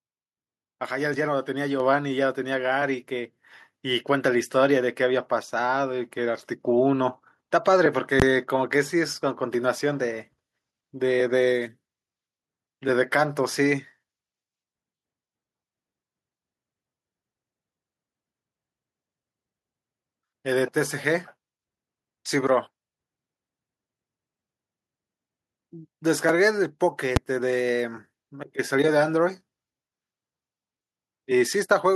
Ajá, ya, ya no lo tenía Giovanni, ya lo tenía Gary, que, y cuenta la historia de qué había pasado y que era Articuno. Está padre porque como que sí es con continuación de, de, de, de Decanto, sí, eh, de TCG. Sí, bro. Descargué de Pocket eh, de que salió de Android. Y sí está juego,